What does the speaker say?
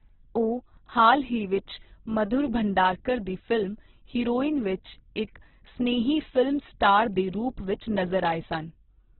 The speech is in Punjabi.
ਉਹ ਹਾਲ ਹੀ ਵਿੱਚ ਮਧੁਰ ਭੰਡਾਰਕਰ ਦੀ ਫਿਲਮ 'ਹੀਰੋਇਨ' ਵਿੱਚ ਇੱਕ ਸਨੇਹੀ ਫਿਲਮ ਸਟਾਰ ਦੇ ਰੂਪ ਵਿੱਚ ਨਜ਼ਰ ਆਏ ਸਨ।